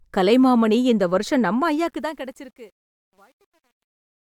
கலைமாமணி இந்த வருஷம் நம்ம ஐயாக்குத் தான் கிடைச்சிருக்கு. வாழ்த்துக்கள் ஐயா!